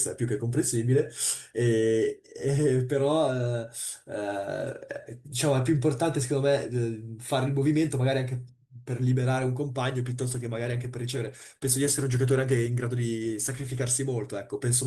è più che comprensibile, e, e però eh, eh, diciamo è più importante secondo me eh, fare il movimento magari anche per liberare un compagno piuttosto che magari anche per ricevere. Penso di essere un giocatore anche in grado di sacrificarsi molto, ecco, penso